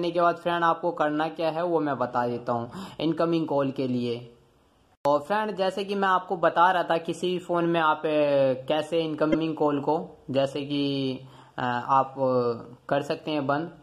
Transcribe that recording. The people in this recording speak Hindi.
करने के बाद फ्रेंड आपको करना क्या है वो मैं बता देता हूं इनकमिंग कॉल के लिए और फ्रेंड जैसे कि मैं आपको बता रहा था किसी भी फ़ोन में आप कैसे इनकमिंग कॉल को जैसे कि आप कर सकते हैं बंद